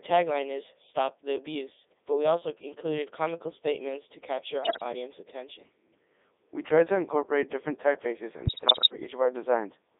tagline is Stop the Abuse, but we also included comical statements to capture our audience attention. We tried to incorporate different typefaces and styles for each of our designs.